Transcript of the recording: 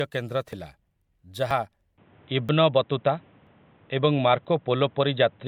କେନ୍ଦ୍ର ଥିଲା, ଯାହା ଇବ୍ନ ବତୁତା ଏବଂ ମାର୍କୋ ପୋଲୋ ପରି